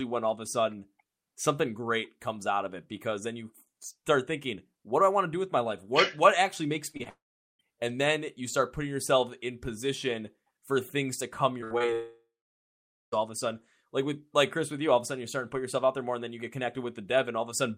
when all of a sudden something great comes out of it because then you start thinking, what do I want to do with my life? What what actually makes me And then you start putting yourself in position for things to come your way all of a sudden, like with like Chris with you, all of a sudden you're starting to put yourself out there more, and then you get connected with the dev, and all of a sudden,